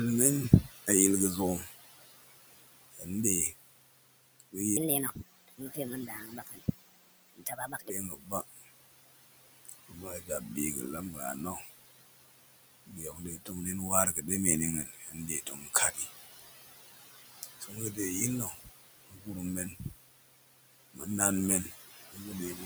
Yilmen a yil gazoom, hen nɗe ga̱yil nɗe nna, nda̱ ma̱ ga̱pe ma̱n da na̱ bak hen, hen taɓa ɓak die muop ba, kuma jabbi gaha muan na̱ bi hok nɗe tong nin waar ga̱ɗemen yi nhen, hen nɗe tong kat yi, tun gaɗe yil nna̱ ma̱gurum men, ma̱na̱a̱n men ma̱ ga̱ɗe